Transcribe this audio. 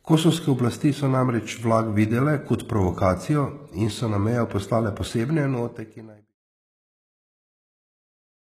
Kosovske oblasti so namreč vlak videle kot provokacijo in so na mejo poslale posebne enote, ki naj bi vlak ustavile, potnike pa prijele.